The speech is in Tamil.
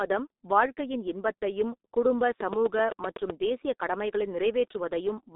மதம் வாழ்க்கையின் இன்பத்தையும், குடும்ப, சமூக மற்றும் தேசியக் கடமைகளை நிறைவேற்றுவதையும்